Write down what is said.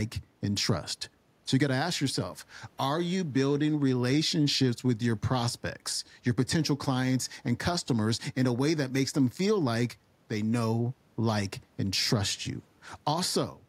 and trust. So you got to ask yourself are you building relationships with your prospects, your potential clients, and customers in a way that makes them feel like they know, like, and trust you. Also,